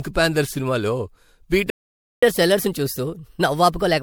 Panther సినిమాలో Peter సెల్లర్స్ను చూస్తూ నవ్వు ఆపుకోలేకపోయాను.